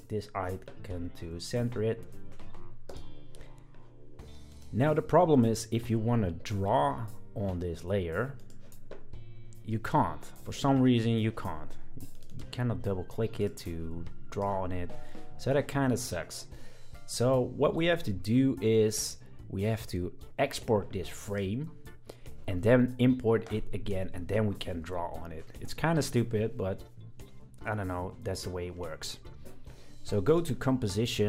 this icon to center it now the problem is if you want to draw on this layer you can't for some reason you can't you you cannot double click it to draw on it. So that kind of sucks. So what we have to do is we have to export this frame and then import it again and then we can draw on it. It's kind of stupid, but I don't know, that's the way it works. So go to composition